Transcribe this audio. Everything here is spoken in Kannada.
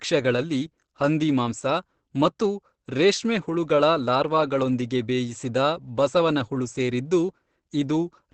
ಭಕ್ಷ್ಯಗಳಲ್ಲಿ ಹಂದಿಮಾಂಸ ಮತ್ತು ರೇಷ್ಮೆ ಹುಳುಗಳ ಲಾರ್ವಾಗಳೊಂದಿಗೆ ಬೇಯಿಸಿದ ಬಸವನಹುಳು ಸೇರಿದ್ದು, ಇದು